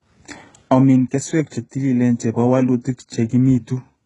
Omin keswek che tiliileen, che po walutik che kimitu.